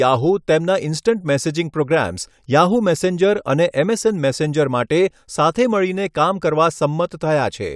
Yahoo તેમના instant messaging programs, Yahoo messenger અને MSN messenger માટે સાથે મળીને કામ કરવા સંમત થયા છે.